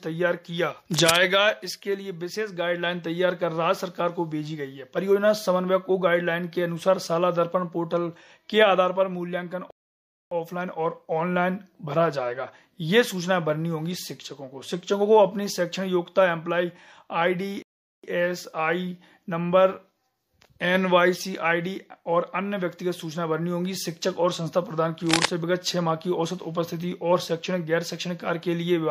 तैयार किया जाएगा इसके लिए विशेष गाइडलाइन तैयार कर राज्य सरकार को भेजी गई है परियोजना समन्वय को गाइडलाइन के अनुसार शाला दर्पण पोर्टल के आधार पर मूल्यांकन ऑफलाइन और ऑनलाइन भरा जाएगा ये सूचना भरनी होगी शिक्षकों को शिक्षकों को अपनी शैक्षणिक योग्यता employee I D S I number N Y C I D और अन्य व्यक्तिगत सूचना भरनी होंगी शिक्षक और संस्था प्रधान की ओर से विगत छः माह की औसत उपस्थिति और शैक्षणिक गैर शैक्षणिक कार्य के लिए विभाग